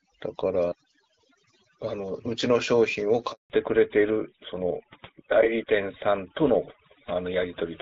だから、あの、うちの商品を買てくれている、その、代理店さんとの、あの、やり取り